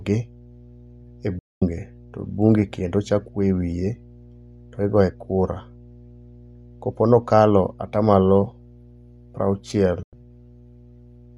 idwoke e bunge to bunge kendo chako wuoyo e wiye to igoye kura. Kopo nokalo atamalo prauchiel